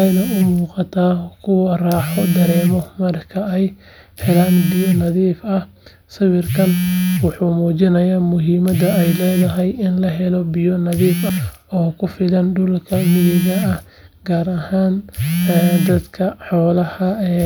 u muuqdaan kuwo raaxo dareemaya marka ay helaan biyo nadiif ah sawirkani wuxuu muujinayaa muhiimadda ay leedahay in la helo biyo nadiif oo ku filan dhulka miyiga ah gaar ahaan dadka xoolo